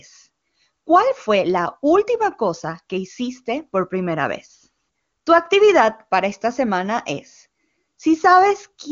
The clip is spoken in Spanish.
es, ¿cuál fue la última cosa que hiciste por primera vez? Tu actividad para esta semana es, si sabes